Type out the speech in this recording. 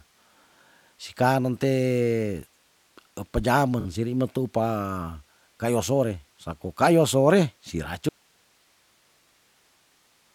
si kanen te epe jamon se rei meteu paa kayo sore sako kayo sore si racun kumaa